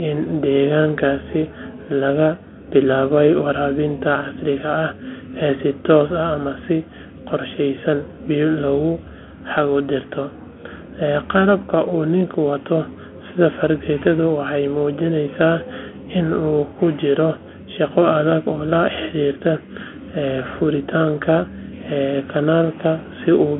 in deegaankaas laga bilaabay waraabinta casriga ah ee si toos ah ama si qorsheysan biyo loogu hago dhirta. Qalabka uu ninku wato, sida fargeetada, waxay muujinaysaa in uu ku jiro shaqo adag oo la xiriirta furitaanka kanaalka si uu